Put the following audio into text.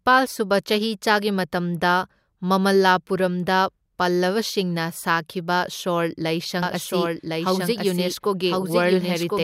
ꯅꯤꯄꯥꯜ ꯁꯨꯕ ꯆꯍꯤꯆꯥꯒꯤ ꯃꯇꯝꯗ ꯃꯃꯜꯂꯥꯄꯨꯔꯝꯗ ꯄꯜꯂꯕꯁꯤꯡꯅ ꯁꯥꯈꯤꯕ ꯁꯣꯔ ꯂꯩꯏꯁꯪ ꯑꯁꯤ ꯍꯧꯖꯤꯛ ꯌꯨꯅꯦꯁꯀꯣꯒꯤ ꯋꯔꯜꯗ ꯍꯦꯔꯤꯇꯦꯖ